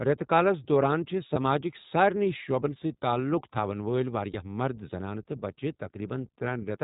ریتہٕ کٲلِس دوران چھِ سماجٕک سٲرنی شعبَن سۭتۍ تعلق تھوِن وٲلۍ واریاہ مرد، زنانہٕ تہٕ بچہِ تقریباً ترٛٮ۪ن رٮ۪تَن